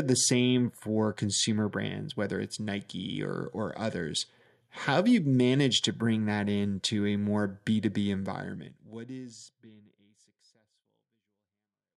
of the same for consumer brands, whether it's Nike or or others. How have you managed to bring that into a more B2B environment? What has been a successful visual hammer at